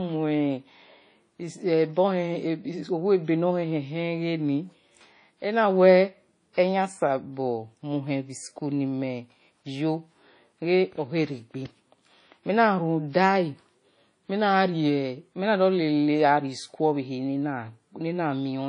muo-webe ohen-hen egeni ena we eyan sabo muhe bhi-i school ni me yo gha okhere gbe mena rudale, le-le